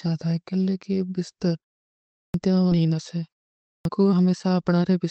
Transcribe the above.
ଥା। କିଲେ କେ ବିସ୍ତର, ଜିନତେ ହମେଂ ନୀନ ଦାସେ। ତୋ ହମେଂ କୂର ଅପନାରେ